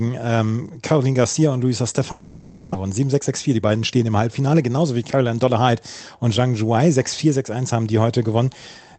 ähm, Caroline Garcia und Luisa Stefani gewonnen. 7-6-6-4, die beiden stehen im Halbfinale, genauso wie Caroline Dollarhide und Zhang Zhuai. 6-4-6-1 haben die heute gewonnen.